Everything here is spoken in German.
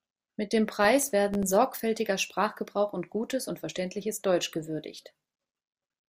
Mit dem Preis werden „sorgfältiger Sprachgebrauch und gutes und verständliches Deutsch“ gewürdigt.